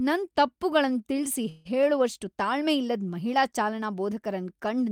ನನ್ ತಪ್ಪುಗಳನ್ ತಿಳ್ಸಿ ಹೇಳುವಷ್ಟ್ ತಾಳ್ಮೆಯಿಲ್ಲದ್ ಮಹಿಳಾ ಚಾಲನಾ ಬೋಧಕರನ್ ಕಂಡ್